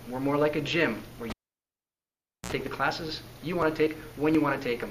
We're more like a gym where take the classes you want to take when you want to take them.